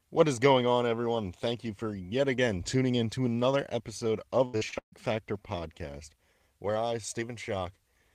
What is going on, everyone? Thank you for yet again tuning in to another episode of the Schoch Factor podcast, where I, Stephen Schoch,